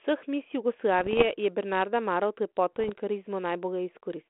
vseh miss Jugoslavije je Bernarda Marovt lepoto in karizmo najbolj izkoristila.